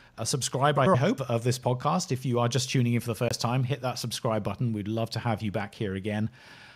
a subscriber, I hope, of this podcast. If you are just tuning in for the first time, hit that subscribe button. We'd love to have you back here again.